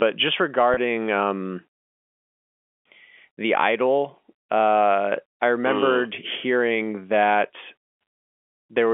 but just regarding um, the idol, uh, I remembered mm. hearing that there